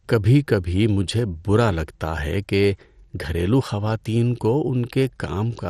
کبھی کبھی مجھے برا لگتا ہے کہ گھریلو خواتین کو ان کے کام